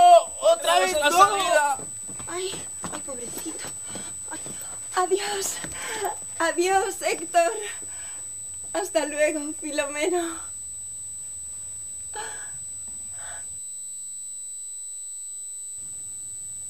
¡Otra, ¡Otra vez la salida! ¡Ay! ¡Ay, pobrecito! ¡Adiós! ¡Adiós, Héctor! ¡Hasta luego, Filomeno!